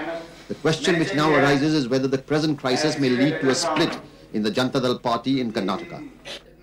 The question which now arises is whether the present crisis may lead to a split in the Janata Dal Party in Karnataka.